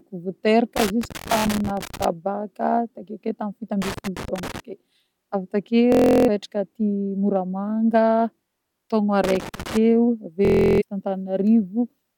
vô teraka juska tamin'ny nahafaka Bacc takeke tamin'ny fito ambifôlo taogno take, avy takeo nipetraka ty Moramanga taogno araiky takeo, avy t'Antananarivo